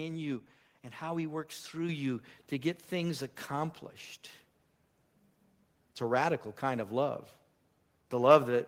in you and how He works through you to get things accomplished. It's a radical kind of love. The love that